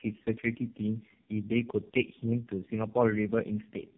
his security team if they could take him to Singapore River instead